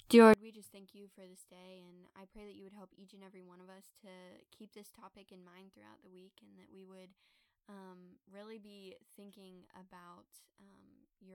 Dear Lord, we just thank you for this day, and I pray that you would help each and every one of us to keep this topic in mind throughout the week and that we would um, really be thinking about um, your